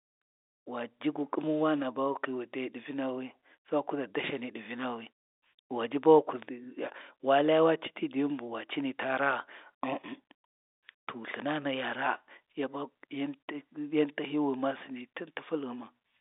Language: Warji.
waji gu ƙhimu wana ba wu khiyi wu t’ayi ɗi Vinawi sai wa kuʒa dashani ɗi Vinawi wa laya wa citi diyuni bu wa cini ta raa umm-umm to lthinani ya raa yaba yan tahiyi wu ma sini tin tiful ghuma,